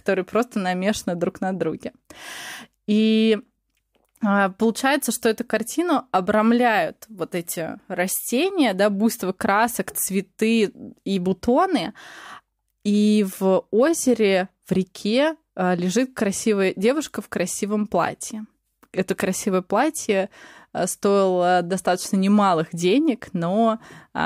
которые которые просто намешаны друг на друге. И а, Получается, что эту картину обрамляют вот эти растения, да, буйство красок, цветы и бутоны. И в озере, в реке а, лежит красивая девушка в красивом платье. Это красивое платье а, стоило достаточно немалых денег, но